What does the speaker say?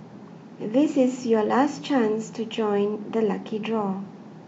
this is your last chance to join the lucky draw